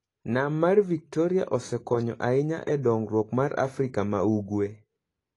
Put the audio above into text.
Nam mar Victoria osekonyo ahinya e dongruok mar Afrika ma Ugwe.